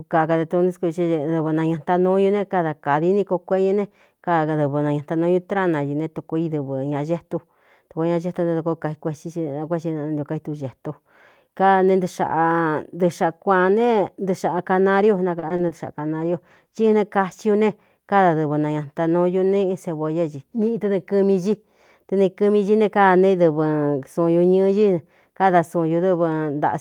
ka kada toní s ko ie dɨvɨ nañātaꞌ nuñu ne kada kādi úni ko kueꞌñu ne kaadɨvɨ nañataꞌnu ñu trána i ne tuko i dɨvɨ ñā gétu duko ña xeto nté tuko kai kuetsí ikué xi nntiokaitú getu kaa ne nɨxndɨxaꞌa kuaan ne ntɨxaꞌa canariu nakaꞌané né ntɨxꞌa canariu thí in ne kací u ne kádadɨvɨ nañata nuu ñu ne i seboyá niꞌi te nɨɨkɨmi ñi te nɨɨkɨmi ñi ne káa ne dɨvɨ suun ñū ñɨɨ í káda suun ñūdɨ́vɨ ntaꞌa